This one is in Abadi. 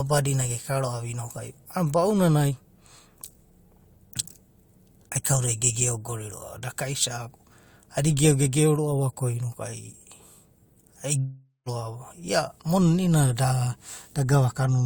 abadina geka roa’va inokku ai a’anana baunanai ai kauda gegeo gori roa’va. Da kaisa’aku adi geo gegeo roa’va ko ai inoku ai roa’va. Ia monina i’inana da gavaka